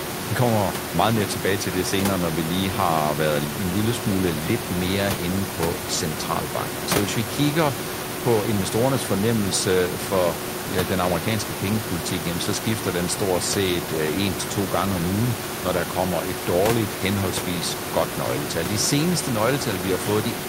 Vi kommer meget mere tilbage til det senere, når vi lige har været en lille smule lidt mere inde på centralbankerne. Så hvis vi kigger på investorernes fornemmelse for ja, den amerikanske pengepolitik, jamen så skifter den stort set øh, en til to gange om ugen, når der kommer et dårligt, henholdsvis godt nøgletal. De seneste nøgletal, vi har fået, de